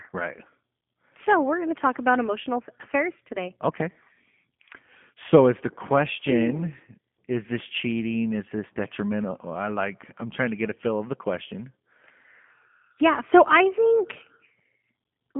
Right. So we're going to talk about emotional affairs today. Okay. So is the question is this cheating? Is this detrimental? I like I'm trying to get a feel of the question. Yeah, so I think